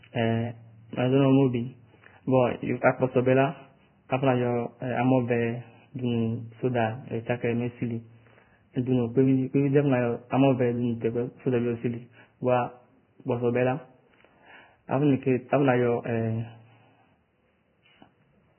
ɛ maʒɔamɛ onebi. Bɔ Akpɔsɔbɛ la afɔnayɔ ɛ amɔvɛ dumu soɖa yɔtsakɛ me sili dunu kpeviɖi. Kpeviɖi bi aƒɔnayɔ amɔvɛ dunu tɛkuɛ soɖabi yosili. Bua kpɔsɔbɛla afonekele afɔnayɔ ɛɛɛ